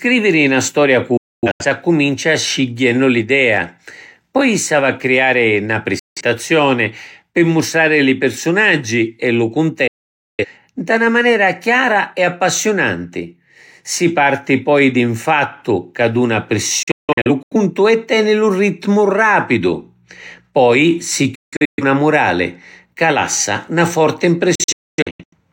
scriviri na storia curta, s’accumincia scigghiennu l’idea. Poi s’havi a criari na prisintazioni pi mustrari li pirsunaggi e lu cuntestu nta na manera chiara e appassiunanti. Si parti poi di ‘n fattu ca duna prissioni a lu cuntu e teni lu rittimu rapidu. Poi si chiuri cu na murali ca lassa na forti mprissioni.